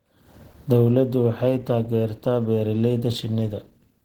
Dawladdu waxay taageertaa beeralayda shinnida.